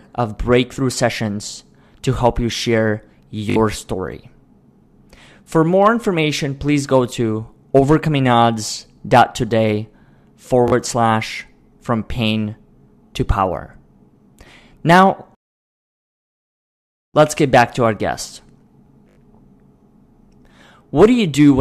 of breakthrough sessions to help you share your story. For more information, please go to overcomingodds.today forward slash from pain to power. Now, let's get back to our guest. What do you do when